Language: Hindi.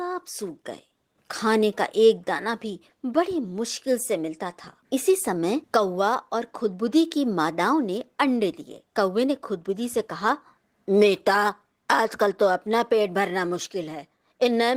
सब सूख गए खाने का एक दाना भी बड़ी मुश्किल से मिलता था इसी समय कौआ और खुदबुदी की मादाओं ने अंडे दिए कौवे ने खुदबुदी से कहा नेता आजकल तो अपना पेट भरना मुश्किल है इन नए